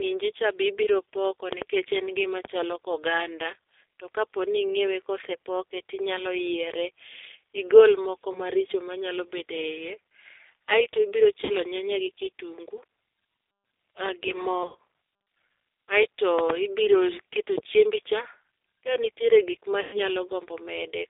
minji cha be ibiro poko nikech en gima chalo oganda. To ka po ni ing'iewe ka osepoke tinyalo yiere. Igol moko maricho manyalo bedo e yie. Aito ibiro chielo nyanya gi kitungu gi mo. Aito ibiro keto chiembi cha. Ka nitiere gik minyalo gombo mede